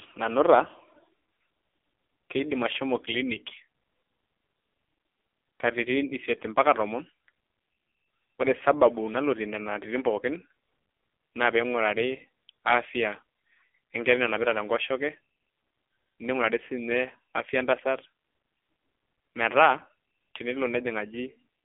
nanuta keidim ashomo clinic katitin isiet mpaka tomon ore sababu nalotie nena atitin pookin naa ping'urari afya enkerai nanapita tenkoshoke ning'urari siinye afya entasat metaa tenelo nejing aji